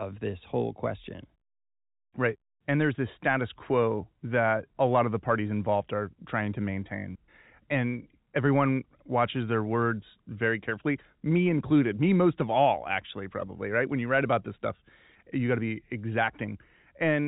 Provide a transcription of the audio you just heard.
of this whole question. Right. And there's this status quo that a lot of the parties involved are trying to maintain. And everyone watches their words very carefully, me included, me most of all, actually, probably, right? When you write about this stuff, you got to be exacting. And